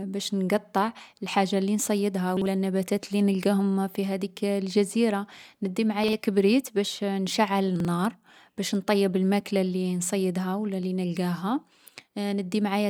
باش نقطع الحاجة اللي نصيدها ولا النباتات اللي نلقاهم في هذيك الجزيرة. ندي معايا كبريت باش نشعل النار، باش نطيب الماكلة اللي نصيدها ولا اللي نلقاها. ندي معايا